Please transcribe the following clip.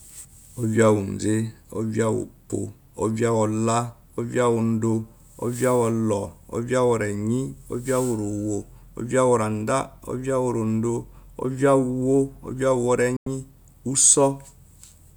Ovya woze ovya owopwo ovya uwola ovya uwondo ovya uwoulor ovya oworeyi ovya oworowo ovya oworanda ovya oworondo ovya owuwo ovya owuworenyi ovya uwɔsou